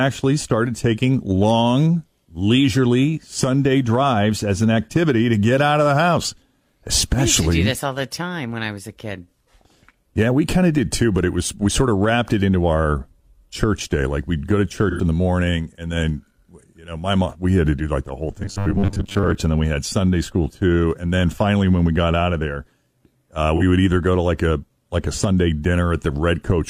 actually started taking long leisurely Sunday drives as an activity to get out of the house especially. do this all the time when I was a kid. Yeah, we kind of did too, but it was we sort of wrapped it into our church day. Like we'd go to church in the morning, and then you know, my mom we had to do like the whole thing. So we went to church, and then we had Sunday school too, and then finally when we got out of there, uh, we would either go to like a like a Sunday dinner at the Red Coach